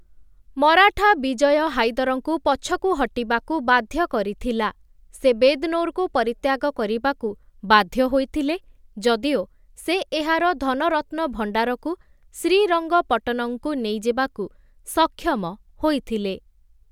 ମରାଠା, ବିଜୟ ହାଇଦର୍‌ଙ୍କୁ ପଛକୁ ହଟିବାକୁ ବାଧ୍ୟ କରିଥିଲା । ସେ ବେଦ୍‌ନୋର୍‌କୁ ପରିତ୍ୟାଗ କରିବାକୁ ବାଧ୍ୟ ହୋଇଥିଲେ, ଯଦିଓ ସେ ଏହାର ଧନରତ୍ନଭଣ୍ଡାରକୁ ଶ୍ରୀରଂଗପଟନଂକୁ ନେଇଯିବାକୁ ସକ୍ଷମ ହୋଇଥିଲେ ।